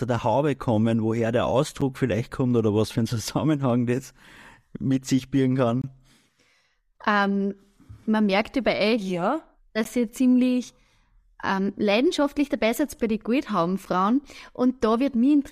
der Haube kommen, woher der Ausdruck vielleicht kommt oder was für ein Zusammenhang das mit sich birgen kann. Ähm, man merkt über euch, ja, dass ihr ziemlich ähm, leidenschaftlich dabei seid bei den Guthaben-Frauen. Und da wird mich